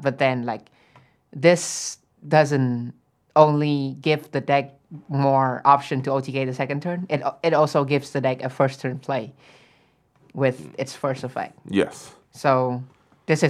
But then, like, this doesn't only give the deck more option to OTK the second turn. It it also gives the deck a first turn play with its first effect. Yes. So this is